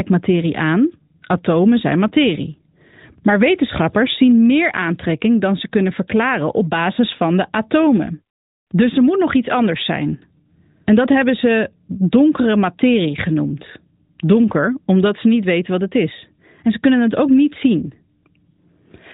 materie aan, atomen zijn materie. Maar wetenschappers zien meer aantrekking dan ze kunnen verklaren op basis van de atomen. Dus er moet nog iets anders zijn. En dat hebben ze donkere materie genoemd. Donker, omdat ze niet weten wat het is. En ze kunnen het ook niet zien.